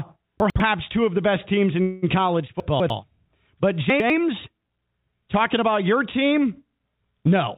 perhaps two of the best teams in college football. But James, talking about your team, no,